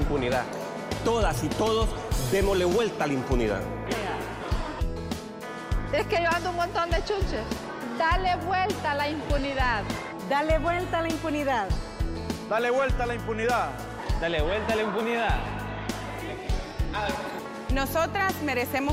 impunidad todas y todos démosle vuelta a la impunidad. Es que yo ando un montón de chuches. Dale vuelta a la impunidad. Dale vuelta a la impunidad. Dale vuelta a la impunidad. Dale vuelta a la impunidad. Nosotras merecemos